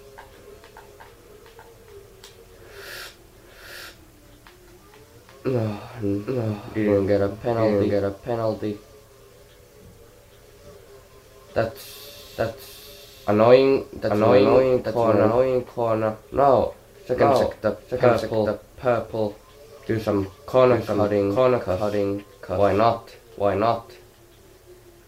No, didn't get a penalty. That's annoying. That's an annoying corner. Now, second sector purple, do some corner cutting, because why not?